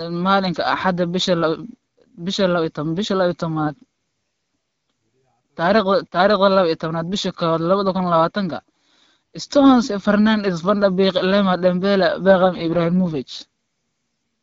Axad 12.01.2020: Stones, Fernandes, Van de Beek, Lemar, Dembele, Wickham, Ibrahimovic